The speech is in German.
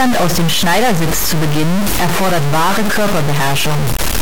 aus dem Schneidersitz zu beginnen, erfordert wahre Körperbeherrschung.